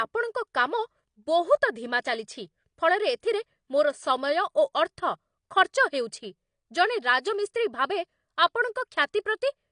ଆପଣଙ୍କ କାମ ବହୁତ ଧିମା ଚାଲିଛି, ଫଳରେ ଏଥିରେ ମୋର ସମୟ ଓ ଅର୍ଥ ଖର୍ଚ୍ଚ ହେଉଛି, ଜଣେ ରାଜମିସ୍ତ୍ରୀ ଭାବେ ଆପଣଙ୍କ ଖ୍ୟାତି ପ୍ରତି